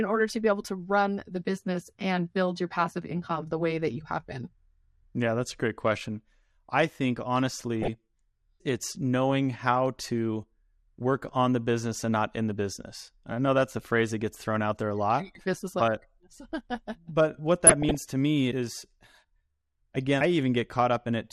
order to be able to run the business and build your passive income the way that you have been? Yeah, that's a great question. I think honestly, it's knowing how to work on the business and not in the business. I know that's a phrase that gets thrown out there a lot. Business but business. but what that means to me is again, I even get caught up in it